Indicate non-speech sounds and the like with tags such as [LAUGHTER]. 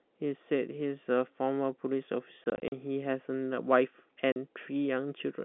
he said he's a former police officer and he has [HESITATION] a wife and three young children